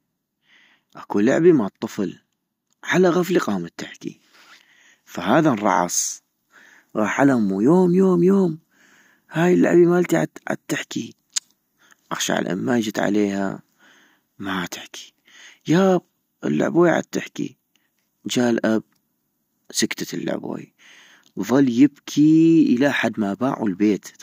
اكو لعبي مال طفل ، على غفلي قامت تحكي ، فهذا انرعص غاح على امو يوم يوم يوم هاي اللعبوي مالتي عن عتحكي ، اغشع الاماي جت عليها ما عتحكي، ياب اللعبوي عتحكي ، جا الأب سكتت اللعبوي، وضل يبكيي إلى حد ما. باعو البيت،